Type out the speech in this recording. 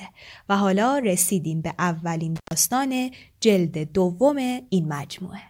و حالا رسیدیم به اولین داستان جلد دوم این مجموعه